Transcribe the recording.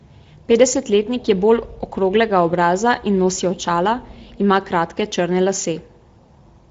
Petdesetletnik je bolj okroglega obraza in nosi očala, ima kratke črne lase.